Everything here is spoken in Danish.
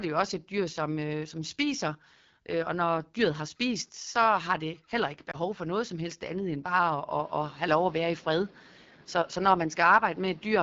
det jo også et dyr, som, øh, som spiser, øh, og når dyret har spist, så har det heller ikke behov for noget som helst andet end bare at, at, at have lov at være i fred. Så, så når man skal arbejde med et dyr,